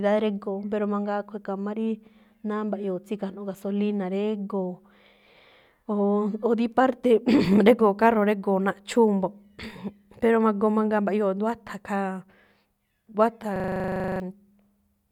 régo̱o̱, pero mangaa, a̱ꞌkhue̱n ka̱ma rí ná mba̱ꞌyoo̱ tsí gajno̱ꞌ gasolina régo̱o̱. Oo oo dí parte, régo̱o̱ carro régo̱o̱ naꞌchúu mbo̱ꞌ. pero ma̱goo mangaa mba̱ꞌyoo̱ jndu wátha̱ khaa, wátha̱